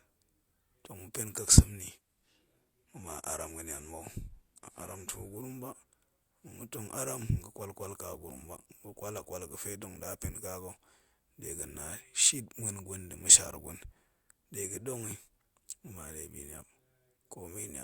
tong ma̱ken keksem yi nni, kuma a aram ga̱nian mou, aram tuu gurum ba, ma̱tem aram tuu gurum ba, ma̱tem nram ga̱ kwal kwal ka gurum ba gakwala kwal ga̱fe tong ɗa pen ƙa ga̱, dega̱, na shit muen gwen nda̱ ma̱shaar wen, ɗega̱ ɗong, kuma ɗe biniap ƙomi niam